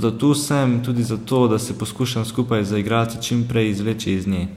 Toda tu sem tudi zato, da se poskušam skupaj z igralci čimprej izvleči iz nje.